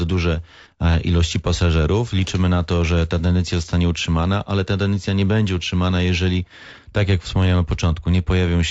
duże e, ilości pasażerów. Liczymy na to, że ta tendencja zostanie utrzymana, ale ta tendencja nie będzie utrzymana, jeżeli tak jak wspomniałem na początku, nie pojawią